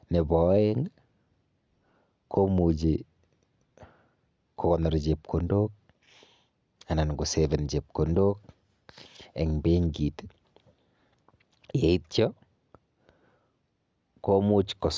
Nepo oeng komuchi kokonor chepkondok anan koseven chepkondok eng benkit yeityo komuch